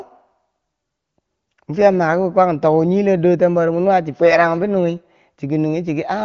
ong, mwefiya makibi kwag nto kuu nyi lee dotenbo wiyeri chi fwe ranghum ki binunghi chiki nunghi chiki aa